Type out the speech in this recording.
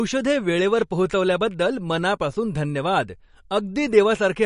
औषधे वेळेवर पोहोचवल्याबद्दल मनापासून धन्यवाद. अगदी देवासारखे